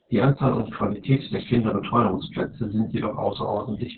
Die Anzahl und Qualität der Kinderbetreuungsplätze sind jedoch außerordentlich